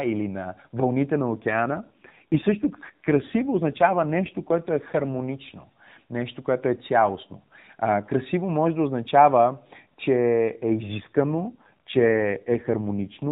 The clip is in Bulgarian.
или на вълните на океана. И също красиво означава нещо, което е хармонично, нещо, което е цялостно. А, красиво може да означава, че е изискано, че е хармонично,